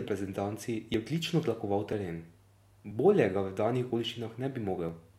reprezentanci je odlično tlakoval teren, bolje ga v danih okoliščinah ne bi mogel.